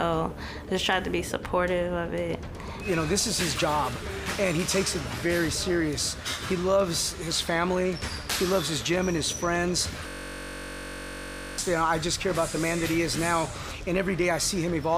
so I just tried to be supportive of it. You know, this is his job and he takes it very serious. He loves his family, he loves his gym and his friends. You know, I just care about the man that he is now. And every day I see him evolving